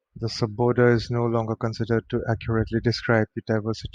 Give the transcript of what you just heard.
This suborder is no longer considered to accurately describe the diversity